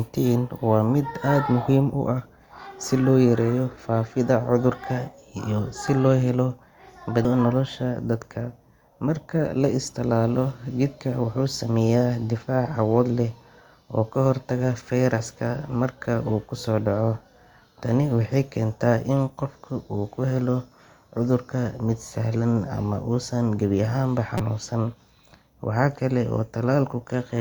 waa mid aad muhiim u ah si loo yareeyo faafidda cudurka iyo si loo nolosha dadka. Marka la is talaalo, jidhka wuxuu sameeyaa difaac awood leh oo ka hortaga fayraska marka uu kusoo dhaco. Tani waxay keentaa in qofka uu ka helo cudurka mid sahlan ama uusan gebi ahaanba xanuunsan. Waxa kale oo talaalku ka qayb